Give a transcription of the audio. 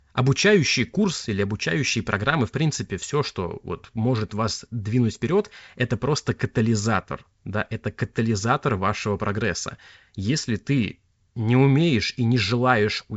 Обучающий курс или обучающие программы, в принципе, все, что вот может вас двинуть вперед, это просто катализатор, да, это катализатор вашего прогресса. Если ты не умеешь и не желаешь